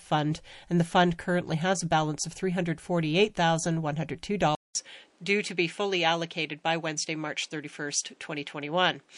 Fund, and the fund currently has a balance of $348,102 due to be fully allocated by Wednesday, March 31st, 2021.